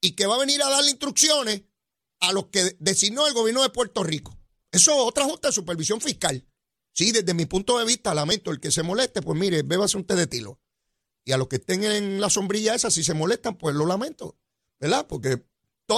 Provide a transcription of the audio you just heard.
y que va a venir a darle instrucciones a los que designó el gobierno de Puerto Rico. Eso es otra Junta de Supervisión Fiscal. Sí, desde mi punto de vista, lamento, el que se moleste, pues mire, bébase un té de tilo. Y a los que estén en la sombrilla esa, si se molestan, pues lo lamento, ¿verdad? Porque todas